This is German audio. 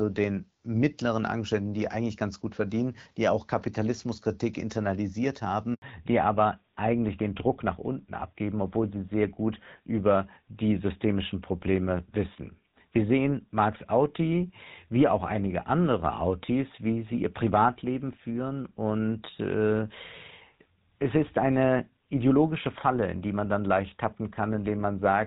den mittleren Angestellten, die eigentlich ganz gut verdienen, die auch Kapitalismuskritik internalisiert haben, die aber eigentlich den Druck nach unten abgeben, obwohl sie sehr gut über die systemischen Probleme wissen. Wir sehen Marx Auti, wie auch einige andere Autis, wie sie ihr Privatleben führen und äh, es ist eine ideologische Falle, in die man dann leicht tappen kann, indem man sagt,